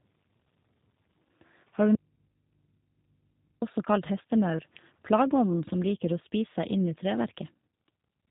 Har du også kalt hestemaur, plageånden som liker å spise seg inn i treverket?